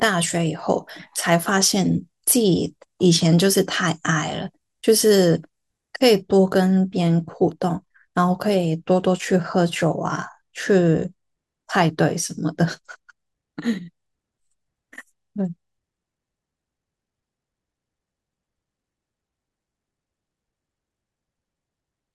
大学以后，才发现自己以前就是太矮了，就是可以多跟别人互动，然后可以多多去喝酒啊，去派对什么的。对，